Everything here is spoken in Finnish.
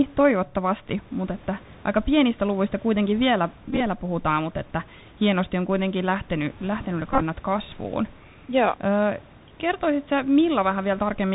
toivottavasti, mutta että aika pienistä luvuista kuitenkin vielä, vielä puhutaan, mutta että hienosti on kuitenkin lähtenyt, lähtenyt kannat kasvuun. Joo. Öö, kertoisit sä Milla vähän vielä tarkemmin